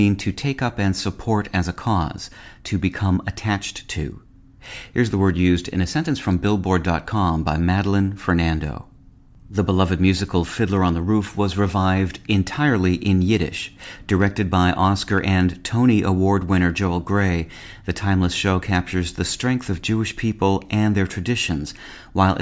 mean to take up and support as a cause, to become attached to. Here's the word used in a sentence from Billboard.com by Madeleine Fernando. The beloved musical Fiddler on the Roof was revived entirely in Yiddish. Directed by Oscar and Tony Award winner Joel Grey, the timeless show captures the strength of Jewish people and their traditions while